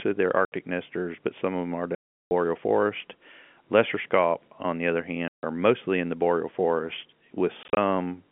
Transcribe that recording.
of their Arctic nesters, but some of them are down boreal forest. Lesser scaup, on the other hand, are mostly in the boreal forest, with some